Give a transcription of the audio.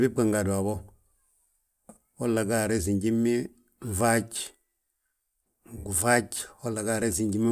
bégbà ngaadu waabo, holla ga a resi njimin faaj, holla nga a resi njmin